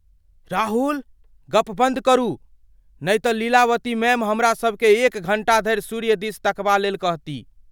राहुल! गप बन्द करू, नहि तऽ लीलावती मैम हमरा सभकेँ एक घण्टा धरि सूर्य दिस तकबा लेल कहती।